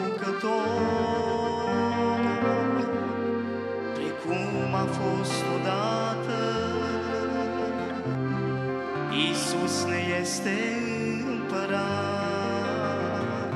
Iisus ne este împărat,